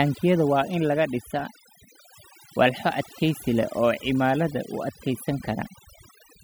Taangiyada waa in laga dhisaa walxo adkeysi leh oo cimilada u adkeysan kara.